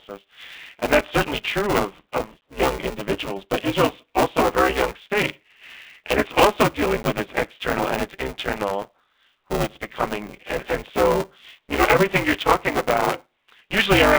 process and that's certainly true of of young individuals but israel's also a very young state and it's also dealing with its external and its internal who it's becoming and and so you know everything you're talking about usually our